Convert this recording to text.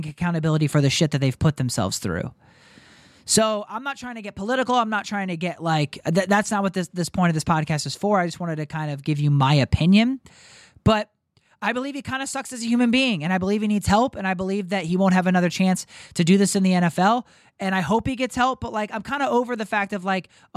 accountability for the shit that they've put themselves through. So I'm not trying to get political. I'm not trying to get like th- that's not what this this point of this podcast is for. I just wanted to kind of give you my opinion, but I believe he kind of sucks as a human being, and I believe he needs help, and I believe that he won't have another chance to do this in the NFL. And I hope he gets help, but like I'm kind of over the fact of like,